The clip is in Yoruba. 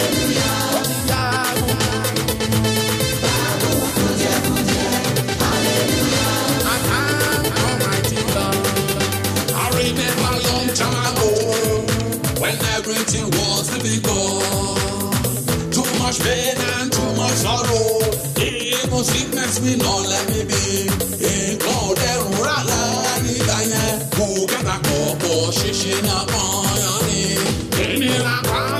migrating was the because Too much pain and too much sorrow Even sickness we no let me be Nǹkan a dẹrùn rárá nígbà yẹn Kò kẹta kọ̀ ọ̀pọ̀ ṣíṣe náà kan yán ni Ìnira